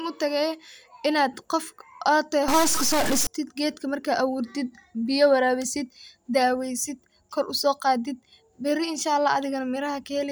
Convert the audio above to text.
u tahay inaad qof aa tahay hoos kaso diistid geedka marka abuurtid biyo waraawisid daweysid kor usoqaadid bari inshaalaah adhigana miraha ka